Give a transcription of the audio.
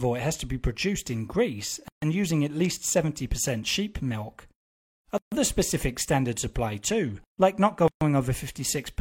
all, it has to be produced in Greece and using at least 70% sheep milk. Other specific standards apply too, like not going over 56%